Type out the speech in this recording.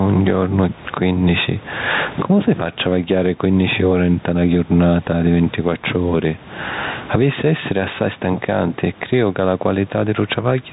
un jornu a quìnnici. Comu si fa a travagghiari quìnnici uri nta na jurnata di vintiquattru uri? Avissi a èssiri assai stancanti e crìju ca la qualità di lu travagghiu